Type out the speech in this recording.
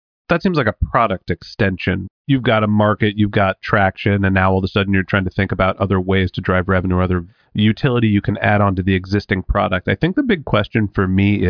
That seems like a product extension. You've got a market, you've got traction, and now all of a sudden you're trying to think about other ways to drive revenue or other utility you can add on to the existing product. I think the big question for me